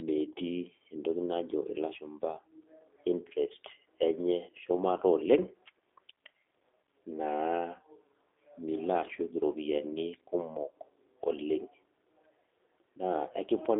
metii entoki najo ilashumpa interest enye shumata oleng, naa milo ashuk iropiyiani kumok oleng. Naa ekiponiki